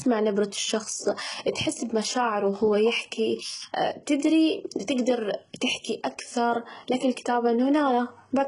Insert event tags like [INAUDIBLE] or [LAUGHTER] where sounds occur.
تسمع نبرة الشخص، تحس بمشاعره وهو يحكي، تدري تجدر تحكي أكثر، لكن الكتابة [UNINTELLIGIBLE]